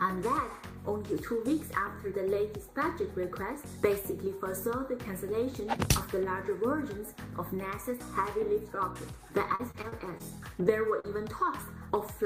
And that only two weeks after the latest budget request, basically foresaw the cancellation of the larger versions of NASA's heavy lift rocket, the SLS. There were even talks of